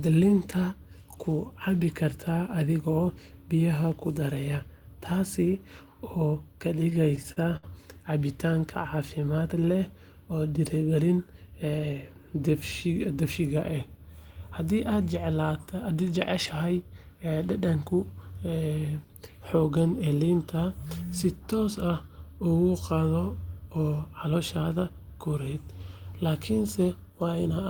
liinta ku cabi kartaa adigoo biyaha ku daraya, taas oo ka dhigaysa cabitaan caafimaad leh oo dhiirrigeliya dheefshiidka. Haddii aad jeceshahay dhadhanka xooggan ee liinta, si toos ah uga qaado oo calooshaada ku rid, laakiinse waa in